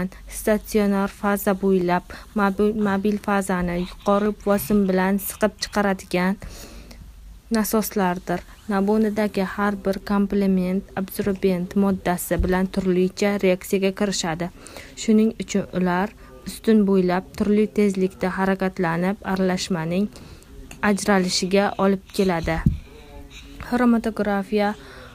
statsionar faza bo'ylab mobil, mobil fazani yuqori bosim bilan siqib chiqaradigan nasoslardir nabunadagi har bir komplement absorbent moddasi bilan turlicha reaksiyaga kirishadi shuning uchun ular ustun bo'ylab turli tezlikda harakatlanib aralashmaning ajralishiga olib keladi xromatografiya